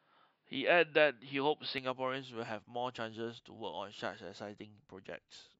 he added that he hopes Singaporeans will have more chances to work on such exciting projects